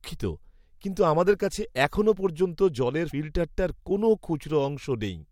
দুঃখিত কিন্তু আমাদের কাছে এখনও পর্যন্ত জলের ফিল্টারটার কোনও খুচরো অংশ নেই।